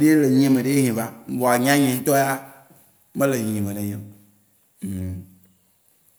ɖe ye le enyim. Ame ɖe ye hĩva. Vɔa nyeya nye ŋutɔ yea, mele nyĩnyĩ me ne nye ya lo.